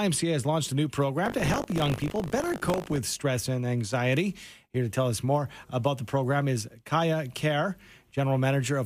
YMCA has launched a new program to help young people better cope with stress and anxiety. Here to tell us more about the program is Kaya Kerr, General Manager of